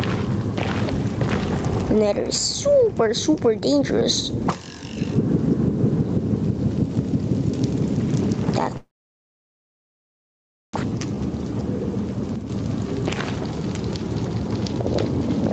The nether is super super dangerous. That